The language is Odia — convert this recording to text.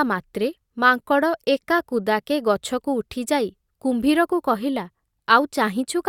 ମାଙ୍କଡ଼ ଏକା କୁଦାକେ ଗଛକୁ ଉଠିଯାଇ କୁମ୍ଭୀରକୁ କହିଲା, ଆଉ ଚାହିଁଚୁ